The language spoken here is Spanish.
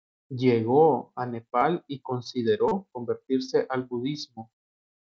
Llegó a Nepal y consideró convertirse al budismo.